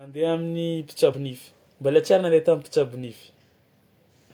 Andeha amin'ny mpitsabo nify, mbôla tsy ary nandeha tam'mpitsabo nify.